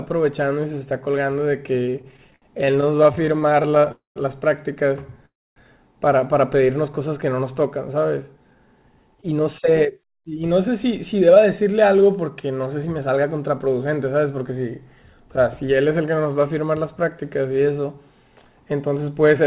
aprovechando y se está colgando de que él nos va a firmar la- las prácticas para, para pedirnos cosas que no nos tocan, ¿sabes? Y no sé, y no sé si, si deba decirle algo porque no sé si me salga contraproducente, ¿sabes? Porque si, o sea, si él es el que nos va a firmar las prácticas y eso, entonces puede ser